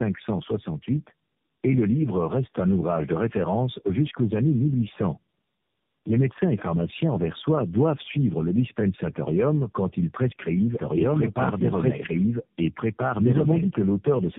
1568 et le livre reste un ouvrage de référence jusqu'aux années 1800. Les médecins et pharmaciens anversois doivent suivre le dispensatorium quand ils prescrivent et préparent des remèdes. Nous avons dit que l'auteur de